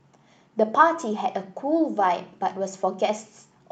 the party had a cool vibe but was for guests